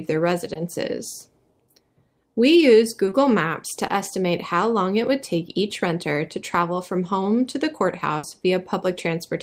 their residences. We used Google Maps to estimate how long it would take each renter to travel from home to the courthouse via public